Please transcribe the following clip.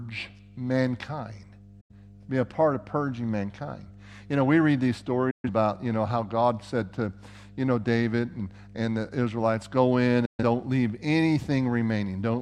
mankind, be a part of purging mankind. You know, we read these stories about, you know, how God said to, you know, David and, and the Israelites go in don't leave anything remaining. Don't